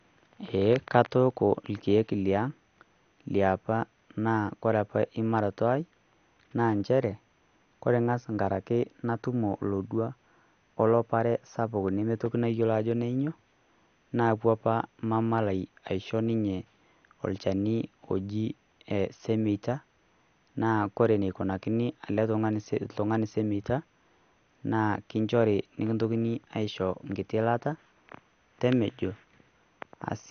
Ee katooko lkiek liang' liapa naa kore apa imaroto aai naa kore apa imaroto aai naa enchere kore ng'as nkaraki natumo lodwa o lopare sapuk neeitoki nayuolo ajo nenyoo naapuo apa mama lai aisho ninye olchani oji semeita naa kore neikunakini ltung'ani semeita naa kinchori nikintokini aisho nkiti ilata temejo asi